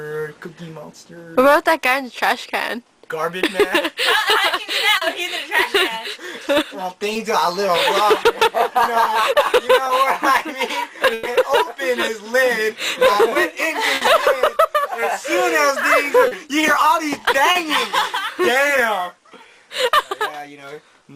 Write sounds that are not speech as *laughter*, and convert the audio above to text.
Bird, Cookie Monster. What about that guy in the trash can? Garbage man. *laughs* how, you know he's in the trash can? well, things got a little rough. You know, you know what I mean? It opened his lid. I went into his body banging. Damn. yeah, you know,